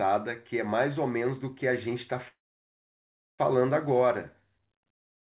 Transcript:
que é mais ou menos do que a gente está falando agora.